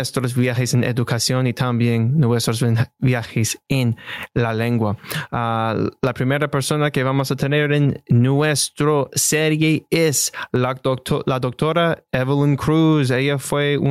nuestros viajes en educación y también nuestros viajes en la lengua. Ah, la primera persona que vamos a tener en nuestro serie es la, la doctora Evelyn Cruz. Ella fue